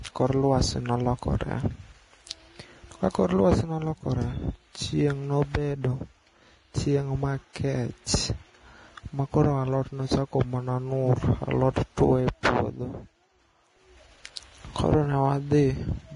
kor lwasi nolokore. Kakor lwasi nolokore chieng' nobedo, chieng' makech makoro alot nochako mana alot tuo e puodho, koro newadhi